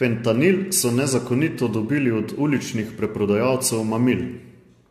Fentanil so nezakonito dobili od uličnih preprodajalcev mamil.